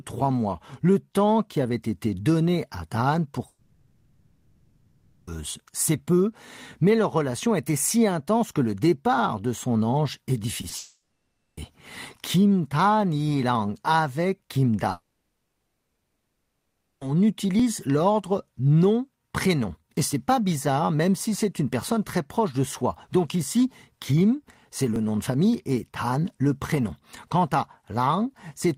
trois mois, le temps qui avait été donné à Tan pour amoureuse. C'est peu, mais leur relation était si intense que le départ de son ange est difficile Kim Tan Ilang avec Kim Dan. on utilise l'ordre nom-prénom. Et c'est pas bizarre, même si c'est une personne très proche de soi. Donc ici, Kim, c'est le nom de famille, et Tan, le prénom. Quant à Lang, c'est